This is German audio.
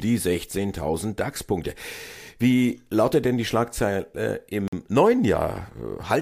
die 16.000 DAX-Punkte. Wie lautet denn die Schlagzeile im neuen Jahr?